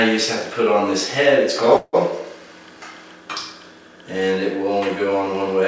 you just have to put on this head, it's called. And it will only go on one way